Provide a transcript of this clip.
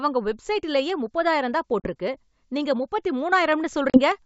அவங்க வெப்சைட்டுலேயே முப்பதாயிரம் தான் போட்டிருக்கு. நீங்க முப்பத்திமூனாயிரம்னு சொல்றீங்க!